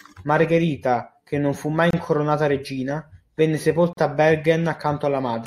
Margherita, che non fu mai incoronata regina, venne sepolta a Bergen accanto alla madre.